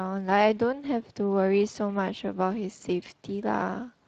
like I don't have to worry so much about his safety lah